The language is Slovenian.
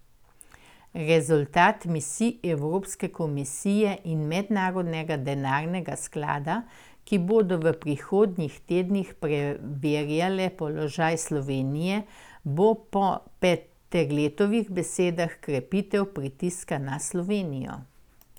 Rezultat misij Evropske komisije in Mednarodnega denarnega sklada, ki bodo v prihodnjih tednih preverjale položaj Slovenije, bo po Peterletovih besedah krepitev pritiska na Slovenijo.